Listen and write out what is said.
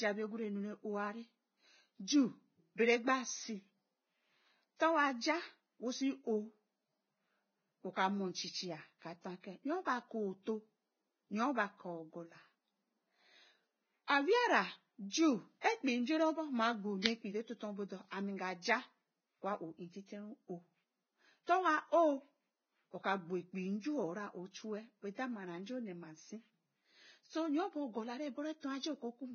jabii oguri ɛnu re o-oh juu ma re gba si ntowa ja we si o-oh oga mo nchichai ka tor ke ayo-oh be akaa oto ayo-oh be akaa ogola awera-a juu si ɛkpii njera-obor, maa gboo ɛnu ɛkpii re-toto-bordo ami nga nja wa o-oh intiteh ōō ntowa oo ka gboo ɛkpii re-jo ra ooh chui we dama njo nema nsi so ayo-oh be ogola re boru ɛtoraja okukumbaah